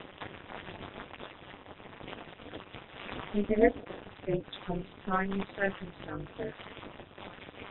He delivered that speech under trying circumstances.